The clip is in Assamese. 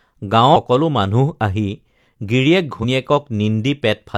গাঁৱৰ সকলো মানুহ আহি গিৰিয়েক ঘৈণীয়েকক নিন্দি পেটফালি